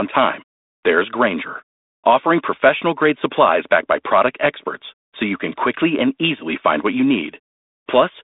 time, there's Grainger, offering professional grade supplies backed by product experts so you can quickly and easily find what you need. Plus,